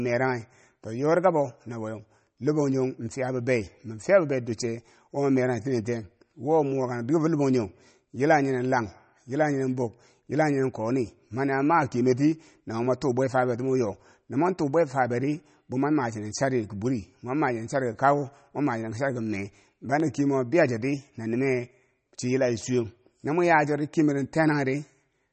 maraghii to yorikabo nowe labangyong in Fiya bibei min fiya bebai duche wo me meran chinentiya wo moka dikero labanjan yilan ye nen lang yila me nen bong many makeniir ti nawo mwo to bwe fabe moyo nomon to bwe febera bo mwen machinen chari ki bwori man machineu chari kikakonk mwen maci nen chariki mee banda kemero mwa biya cho ti na nime ci yila ci cuweu no mwi ywa cho ri kemero tenagheri